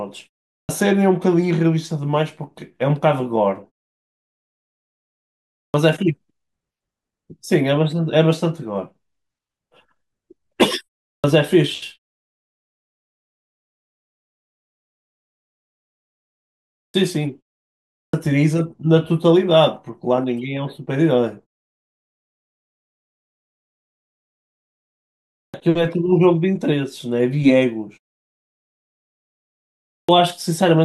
pronto. série é um bocadinho irrealista demais porque é um bocado gore, mas é fixe. Sim, é bastante, é bastante gore, mas é fixe. Sim, sim, satiriza na totalidade, porque lá ninguém é um super-herói. Aquilo é tudo um jogo de interesses, né? De egos. Eu acho que sinceramente